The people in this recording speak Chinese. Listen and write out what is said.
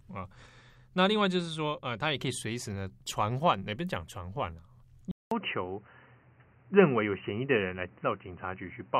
啊。那另外就是说，呃，他也可以随时呢传唤，哪边讲传唤了，要求认为有嫌疑的人来到警察局去报